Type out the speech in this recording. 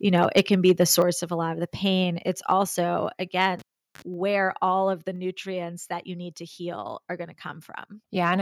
you know, it can be the source of a lot of the pain, it's also, again, where all of the nutrients that you need to heal are going to come from. Yeah. And